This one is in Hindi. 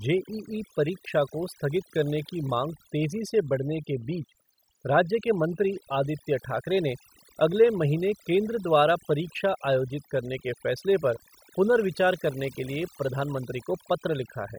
जेइइ परीक्षा को स्थगित करने की मांग तेजी से बढ़ने के बीच राज्य के मंत्री, आदित्य ठाकरे ने अगले महीने केंद्र द्वारा परीक्षा आयोजित करने के फैसले पर पुनर्विचार करने के लिए प्रधानमंत्री को पत्र लिखा है।